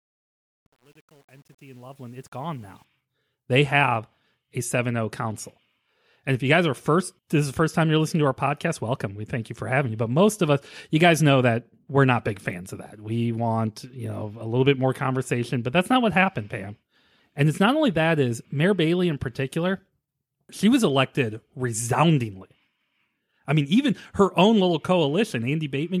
weird political entity in Loveland, it's gone now. They have a 7-0 council. And if you guys are first, this is the first time you're listening to our podcast, welcome. We thank you for having you. But most of us, you guys know that we're not big fans of that. We want, you know, a little bit more conversation, but that's not what happened, Pam. And it's not only that is Mayor Bailey in particular, she was elected resoundingly. I mean, even her own little coalition, Andy Bateman